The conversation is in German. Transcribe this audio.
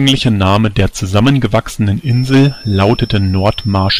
Name der zusammengewachsenen Insel lautete